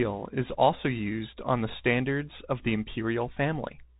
Seal is also used on the standards of the Imperial Family.